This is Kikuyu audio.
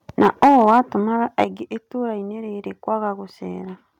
Na ũũ watũmaga aingĩ itũrainĩ rĩrĩ kwaga gũcera.